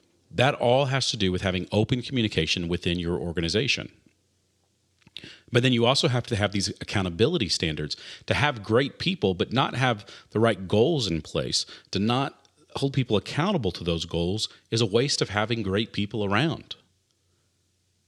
That all has to do with having open communication within your organization. But then you also have to have these accountability standards to have great people, but not have the right goals in place, to not hold people accountable to those goals is a waste of having great people around.